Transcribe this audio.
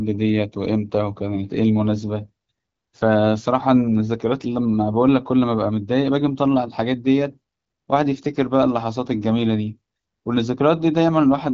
لي ديت وامتى وكانت ايه المناسبة فصراحة الذكريات اللي لما بقول لك كل ما ببقى متضايق باجي مطلع الحاجات ديت واحد يفتكر بقى اللحظات الجميلة دي والذكريات دي دايما الواحد